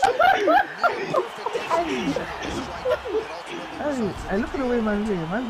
that him talking? I, I look at the way man playing. Oh, man